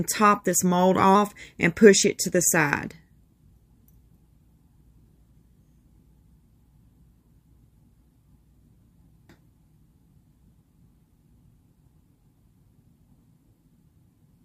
top this mold off and push it to the side.